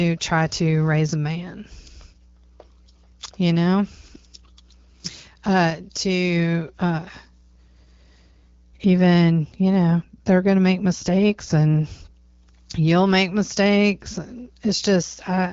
try to raise a man, you know, uh, to, uh, even, you know, they're going to make mistakes and you'll make mistakes. It's just, I,